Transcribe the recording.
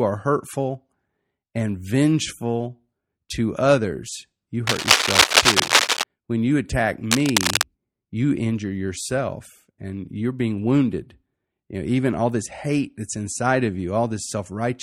are hurtful and vengeful to others, you hurt yourself too. When you attack me, you injure yourself, and you're being wounded you know, even all this hate that's inside of you, all this self